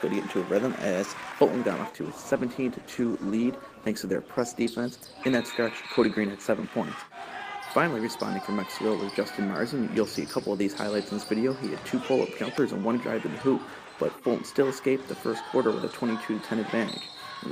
to get into a rhythm as Fulton got off to a 17-2 lead thanks to their press defense. In that stretch, Cody Green had seven points. Finally responding for Mexico was Justin Marzen. You'll see a couple of these highlights in this video. He had two pull-up jumpers and one drive to the hoop, but Fulton still escaped the first quarter with a 22-10 advantage. In